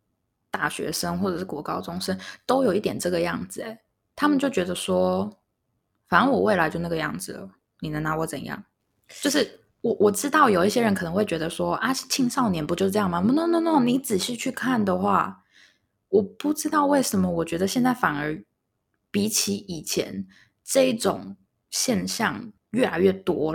大学生或者是国高中生都有一点这个样子哎，他们就觉得说，反正我未来就那个样子了，你能拿我怎样？就是我我知道有一些人可能会觉得说啊，青少年不就这样吗？No No No，你仔细去看的话，我不知道为什么，我觉得现在反而比起以前，这一种现象越来越多